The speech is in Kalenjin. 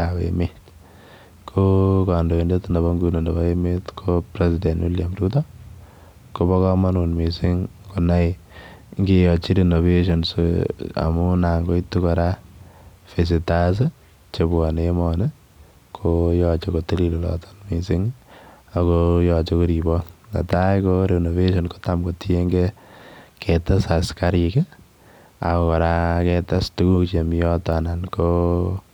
emet, koo kandoindet nebo nguni ne bo emet ko preseident William Ruto kobokomonut missing konaik ngeyochi renovation si amun nangoitu kora visitors ii chebwone emoni koo yoche kotilil missing oloto akoo yoche koripot netai ko renovation kotamkotiengee ketes askarik ii, ak kora ketes tuguk chemi yoton anan koo